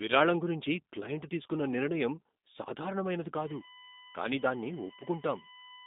విరాళం గురించి క్లయింట్ తీసుకున్న నిర్ణయం సాధారణమైనది కాదు, కానీ దాన్ని ఒప్పుకుంటాం.